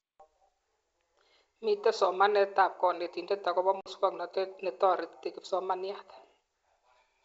Mitee somanetab konetindet akobo muswonotet netoreti kipsomaniat